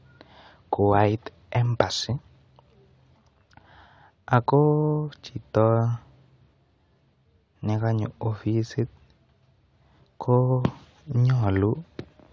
kowait embassy ako Chito nekanyo ofisit ko nyolu